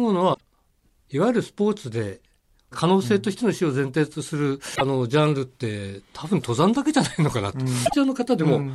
うのいわゆるスポーツで可能性としての死を前提とする、あのジャンルって多分登山だけじゃないのかなと、うん、チュアの方でも、